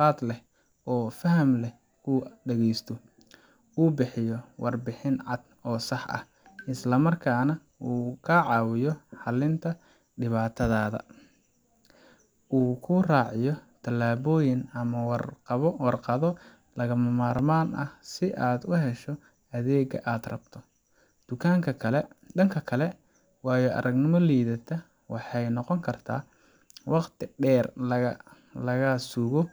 leh, oo faham leh kuu dhageysto. Uu bixiyo warbixin cad oo sax ah, isla markaana uu kaa caawiyo xallinta dhibaatadaada. Uu kuu raaciyo tallaabooyin ama warqado lagama maarmaan ah si aad u hesho adeegga aad rabto. Dhanka kale, waayo aragnimo liidata waxay noqon kartaa haddii: Waqti dheer lagaa sugo